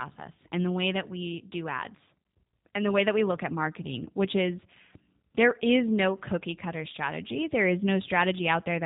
process and the way that we do ads and the way that we look at marketing, which is there is no cookie cutter strategy. There is no strategy out there that